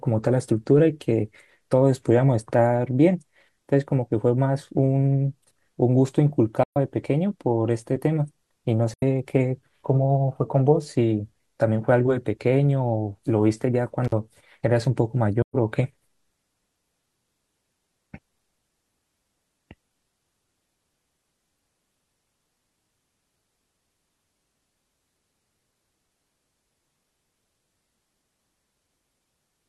como tal la estructura y que todos pudiéramos estar bien? Entonces como que fue más un un gusto inculcado de pequeño por este tema. Y no sé qué, cómo fue con vos, si también fue algo de pequeño o lo viste ya cuando eras un poco mayor o qué.